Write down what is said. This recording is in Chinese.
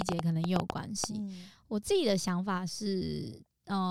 节可能也有关系。我自己的想法是，呃，